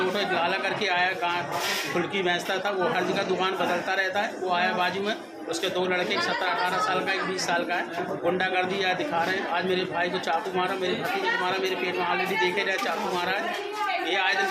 दो गाला करके आया कहाँ फुल्की बेचता था वो हर जगह दुकान बदलता रहता है वो आया बाजू में उसके दो लड़के एक सत्रह अठारह साल का एक बीस साल का है गुंडा कर दिया दिखा रहे हैं आज मेरे भाई को चाकू मारा मेरे भतीजे को मारा मेरे पेट में ऑलरेडी देखे रहे चाकू मारा है ये आए दिन